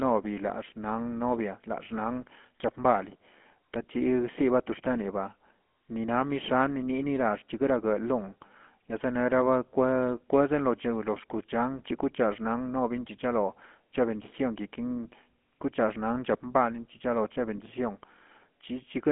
nobilaa xnan nobia laa xnan xhakbali, tachi chsiba to xtenioꞌ ninamisha nimina xchegueralon eneraba ch- chkweze lochenlon kuchan che kucha xnan cheben chuchalon che bendicioni kucham xban checha xbali woche bendición, chixebal